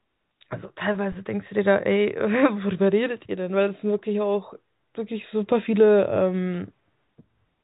Also teilweise denkst du dir da, ey, worüber redet ihr denn? Weil es sind wirklich auch wirklich super viele ähm,